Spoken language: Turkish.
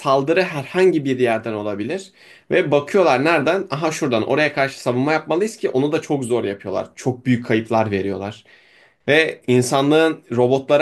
saldırı herhangi bir yerden olabilir. Ve bakıyorlar nereden? Aha şuradan oraya karşı savunma yapmalıyız ki onu da çok zor yapıyorlar. Çok büyük kayıplar veriyorlar. Ve insanlığın robotlara